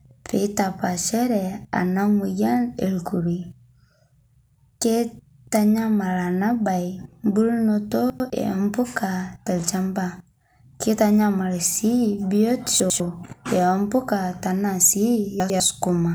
pee eitapaashare ena moyian e nkuruk. Keitanyamal ena baye embulunoto o mbuka tolchamba, keitanyamal sii biotisho oo mpuka tanaa sii skumaa